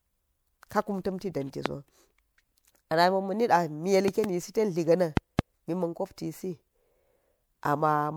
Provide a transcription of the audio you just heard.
ka kum tamti dafi so am ma mo ma̱n ni da mi yilkeni si ten tliganan mi ma̱n koptisi amma